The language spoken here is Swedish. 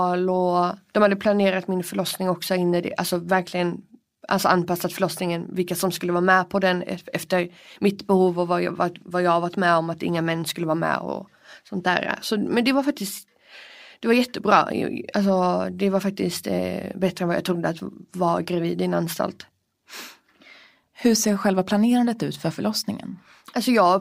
och de hade planerat min förlossning också inne, i det, alltså verkligen alltså anpassat förlossningen, vilka som skulle vara med på den efter mitt behov och vad jag, vad, vad jag varit med om att inga män skulle vara med och sånt där. Så, men det var faktiskt det var jättebra. Alltså, det var faktiskt eh, bättre än vad jag trodde att vara gravid i en anstalt. Hur ser själva planerandet ut för förlossningen? Alltså jag